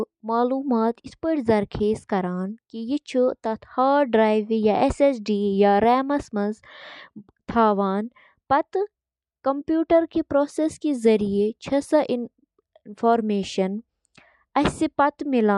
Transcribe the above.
Camera, یتھ digicam تہِ ونان چھِ، چھُ اکھ کیمرا یُس ڈیجیٹل میموری منٛز فوٹو رٹان چھُ۔ ایمِچ کٲم چِھ کُنہِ چیزٕ یا موضوع پیٹھہٕ لائٹ ایکہِ یا زیادٕہ لینزٕ کہِ ذریعہِ کیمراہس منز گزران۔ لینس چھِ گاشَس کیمراہَس منٛز ذخیرٕ کرنہٕ آمٕژ